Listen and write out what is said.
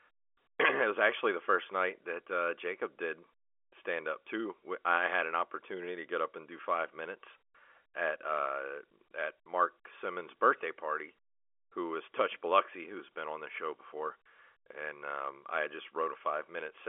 it was actually the first night that uh, Jacob did stand up too. I had an opportunity to get up and do five minutes at uh, at Mark Simmons' birthday party, who was Touch Biloxi, who's been on the show before, and um, I just wrote a five minute